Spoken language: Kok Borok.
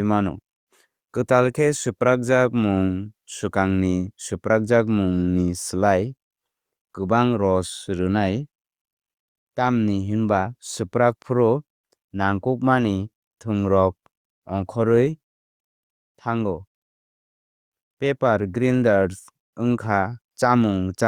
mano. Kwtal khe swprakjak mwng swkangni swprakjak mwng ni slai kwbang ross rwnai. Tamni hwnba swprak phuru nangkukmani thunrok ongkhorwi thango. Pepper grinders wngkha chámung